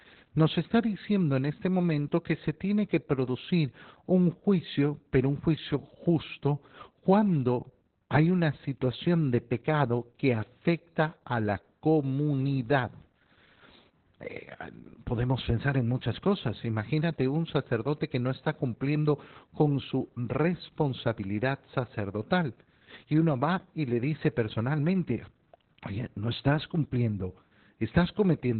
nos está diciendo en este momento que se tiene que producir un juicio, pero un juicio justo, cuando hay una situación de pecado que afecta a la comunidad eh, podemos pensar en muchas cosas. Imagínate un sacerdote que no está cumpliendo con su responsabilidad sacerdotal. Y uno va y le dice personalmente, oye, no estás cumpliendo, estás cometiendo